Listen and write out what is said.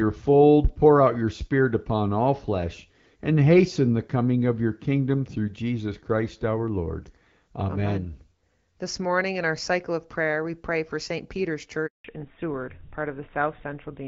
your fold, pour out your Spirit upon all flesh, and hasten the coming of your kingdom through Jesus Christ our Lord. Amen. Amen. This morning in our cycle of prayer, we pray for St. Peter's Church in Seward, part of the South Central